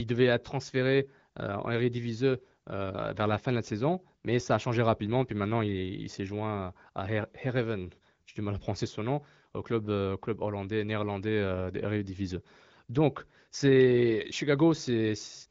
devait être transféré en Eredivisie vers la fin de la saison, mais ça a changé rapidement. Puis maintenant, il, il s'est joint à Hereven j'ai du mal à prononcer son nom, au club, euh, club hollandais, néerlandais euh, Donc, c'est Chicago, c'est